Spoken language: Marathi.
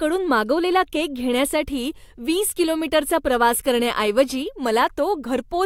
मागवलेला केक घेण्यासाठी वीस किलोमीटरचा प्रवास करण्याऐवजी मला तो घरपोच